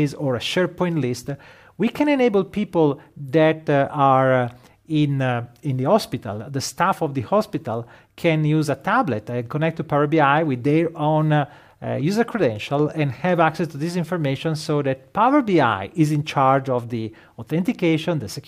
or a SharePoint list, uh, we can enable people that uh, are uh, in, uh, in the hospital, the staff of the hospital can use a tablet and connect to Power BI with their own user credential and have access to this information so that Power BI is in charge of the authentication, the